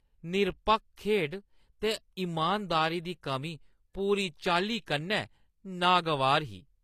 निरपक्ख खेढ ते इमानदारी दी कमी पूरी चाल्ली कन्नै नागवार ही।